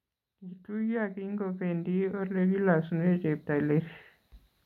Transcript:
Kituiyo kingobendi olekilosune cheptailel